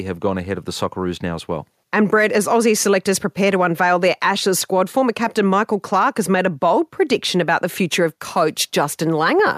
have gone ahead of the Socceroos now as well. And Brett, as Aussie selectors prepare to unveil their Ashes squad, former captain Michael Clarke has made a bold prediction about the future of coach Justin Langer.